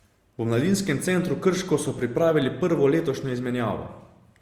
V Mladinskem centru Krško so pripravili prvo letošnjo izmenjavo.